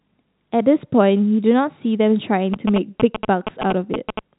at this point you do not see them trying to make big bucks out of it